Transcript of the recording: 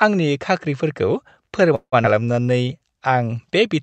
आंनि खाख्रिफोरखौ फोरमान खालामनानै आं बे